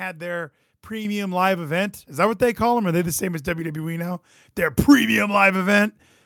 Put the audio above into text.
had their premium live event. Is that what they call them? Are they the same as WWE now? Their premium live event